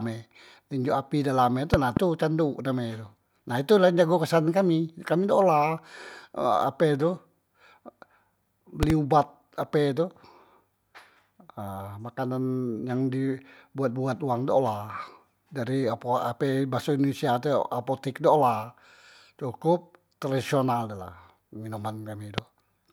di njok api dalam e tu nah tu candok name e tu, ha tu ntok jage kesehatan kami, kami dak olah he ape tu e beli ubat ape tu, ha makanan yang di buat- buat uwang tu dak olah dari apo ape baso indonesia tu apotik tu dak olah cukup tradisional tu la minuman kami tu